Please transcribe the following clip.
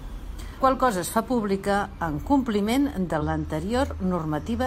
qual cosa es fa pública en compliment l'anterior normativa